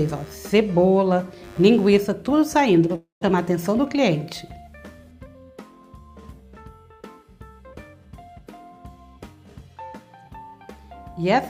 ó, cebola, linguiça, tudo saindo para chamar a atenção do cliente. E essa